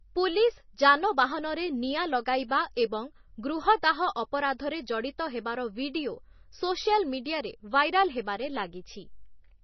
Police ଯାନବାହନରେ ନିଆଁ ଲଗାଇବା ଏବଂ ଗୃହଦାହ ଅପରାଧରେ ଜଡ଼ିତ ହେବାର ଭିଡିଓ, ସୋସିଆଲ ମିଡିଆରେ ଭାଇରାଲ ହେବାରେ ଲାଗିଛି ।